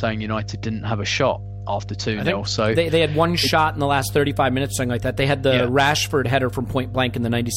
saying United didn't have a shot after 2 0. So they, they had one it, shot in the last 35 minutes, something like that. They had the yeah. Rashford header from point blank in the 92nd